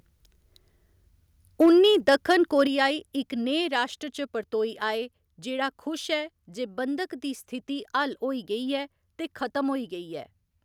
उन्नी दक्खन कोरियाई इक नेह् राश्ट्र च परतोई आए जेह्‌‌ड़ा खुश ऐ जे बंधक दी स्थिति हल होई गेई ऐ ते खत्म होई गेई ऐ।